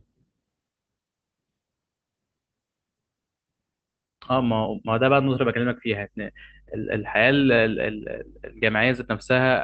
اه ما هو- ما هو ده بقى النقطة اللي بكلمك فيها ان ال- الحياة ال- ال- ال- الجامعية ذات نفسها